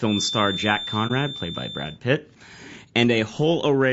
film star Jack Conrad, played by Brad Pitt, and a whole array